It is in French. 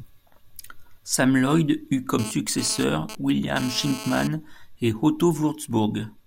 Sam Loyd eut comme successeurs William Shinkman et Otto Wurzburg.